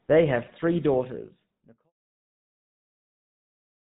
They have three daughters: Nicole Feld, Alana Feld,